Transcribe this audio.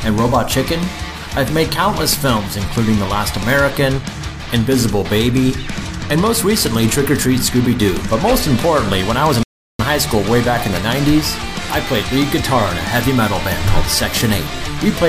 and Robot Chicken. I've made countless films, including The Last American, Invisible Baby, and most recently Trick or Treat Scooby Doo. But most importantly, when I was in high school way back in the 90s, I played lead guitar in a heavy metal band called Section 8. We played